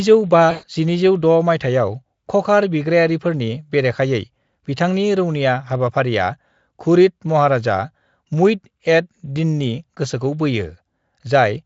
"1205-1206 मायथाइयाव ख'खार बिग्रायारिफोरनि बेरेखायै बिथांनि रौनिया हाबाफारिया घुरिद महाराजा मुइज़ एड-दीननि गोसोखौ बोयो, जाय